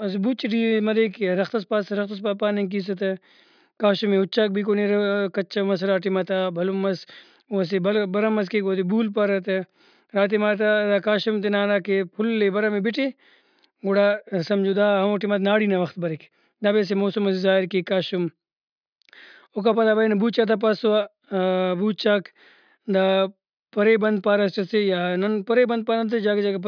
اسہ بوچ ٹی مریک یا رخت ئس پاس تہ رخت ئس پاننگ کیسہ کاشم ئے اُچاک بھی کُنیرہ کچہ مس ہرا ٹائماتا بھلن مس او اسہ بھرم ئس کیک اودے بھول پارہ تہ ہرا ٹائماتا دا کاشم تینا ہراکہ پھل ئے بھرم ئے بٹے گڑا سمجھو دا ہمو ٹائما ناڑی نا وخت بریک دا بھی اسہ موسم سے ظاہر کیک کاشم اوکا پدا برینہ بوچاتا پاسو آ بوچاک دا پرے بند پارہ اسٹ سے یا نن پرے بند پانہ تہ جاگہ سے کہ